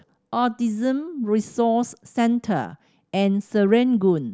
Autism Resource Centre and Serangoon